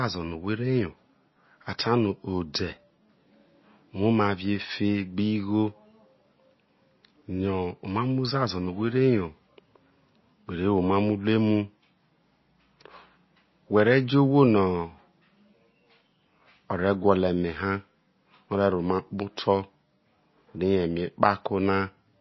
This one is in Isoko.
nowhere yoi ata no ode o woma viefe gbigho yo omamo vevazo no whe re you where wo omamo nwemo where jo ohoo no ore gwolo eme whe